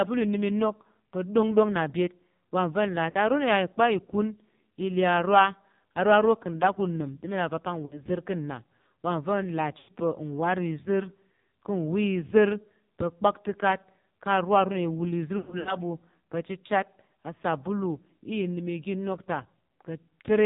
sabolu inim inok pa dongdong na byet wa va̱ na ta aro na ya pa̱ iku i le arwa arwa aro kan dak urəm te ma a pak wezir kana wa ven la pe nwar izər kəng wi izər pa pak te kat ka rwa aro naya iwozir wul abu pa cichet a sabolu inəm iga nok ta ka̱ cire